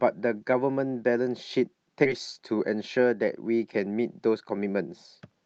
but the government balance sheet risk to ensure that we can meet those commitments